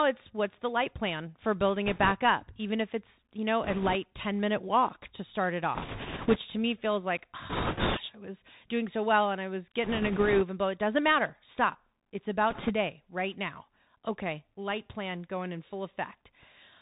it's what's the light plan for building it back up, even if it's, you know, a light 10 minute walk to start it off, which to me feels like, oh gosh, I was doing so well and I was getting in a groove. And but it doesn't matter. Stop. It's about today, right now. Okay, light plan going in full effect.